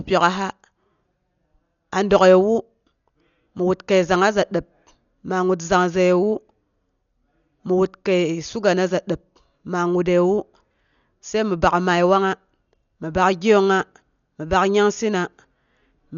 pyok'asha a dək'əiwu, mi wut kəi zangnga za dəb, maa wut zang'ngəiwu, mi wut kəi sugana za dəb, ma wutrewu, sai mi bak mai wangnga, mi bak gyiyongnga mi bak nyangsɨna,